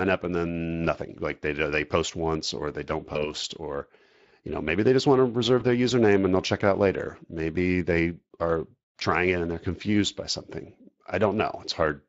up and then nothing. Like they they post once or they don't post or you know maybe they just want to reserve their username and they'll check it out later. Maybe they are trying it and they're confused by something. I don't know. It's hard